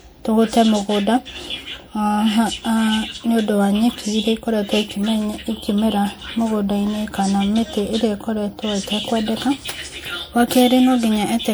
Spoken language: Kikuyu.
atũgũte mũgũnda nĩ ũndũ wa nyeki ĩkoretwo ĩkĩmera mũgũnda-inĩ kana mĩtĩ ĩrĩa ĩkoretwo ĩtekwendeka, wa kerĩ na mũhaka ete